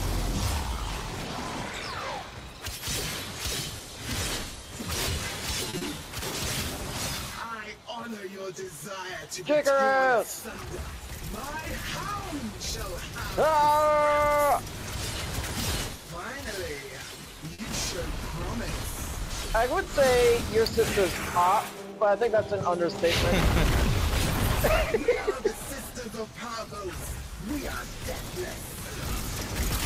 your desire to Kick her out! My hound shall have. Ah! I would say your sister's hot, but I think that's an understatement.